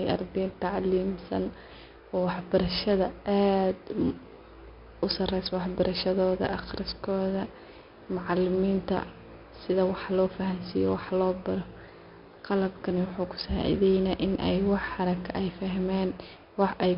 ardey taclimsan waxbarashoda aqriskoda maciliminta sida wax lofahansiyo wax lo baro , qalabkani wuxu kusacideyni wax inuu bartah , wax inuu